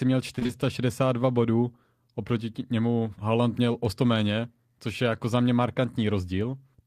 měl 462 bodů, oproti němu Haaland měl o 100 méně, což je jako za mě markantní rozdíl.